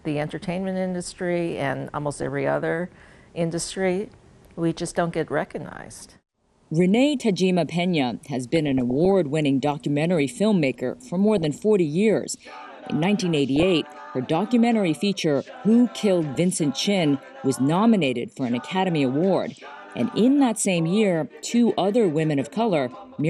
the entertainment industry and almost every other industry, we just don't get recognized. Renee Tajima Pena has been an award winning documentary filmmaker for more than 40 years. In 1988, her documentary feature, Who Killed Vincent Chin, was nominated for an Academy Award. And in that same year, two other women of color,